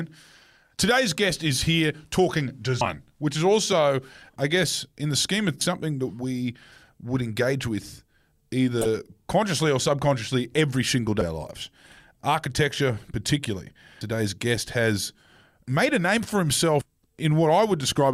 Today's guest is here talking design, which is also, I guess, in the scheme of something that we would engage with either consciously or subconsciously every single day our lives. Architecture, particularly. Today's guest has made a name for himself in what I would describe